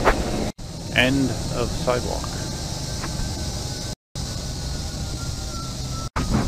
end of sidewalk.